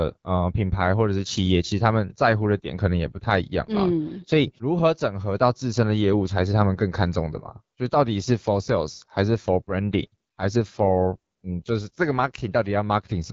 呃品牌或者是企业，其实他们在乎的点可能也不太一样啦。所以，如何整合到自身的业务才是他们更看重的嘛？就是到底是 for sales 还是 for branding，还是 for，嗯，就是这个 marketing 到底要 marketing 什